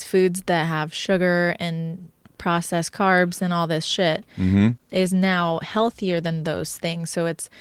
foods that have sugar and processed carbs and all this shit mm-hmm. is now healthier than those things. So it's